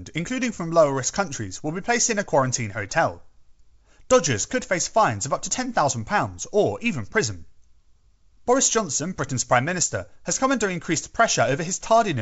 including from lower risk countries, will be placed in a quarantine hotel. Dodgers could face fines of up to £10,000 or even prison. Boris Johnson, Britain's Prime Minister, has come under increased pressure over his tardiness